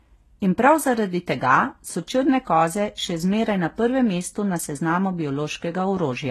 In prav zaradi tega so črne koze še zmeraj na prvem mestu na seznamu biološkega orožja.